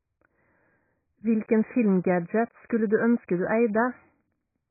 Hvilken film-gadget skulle du ønske du eide?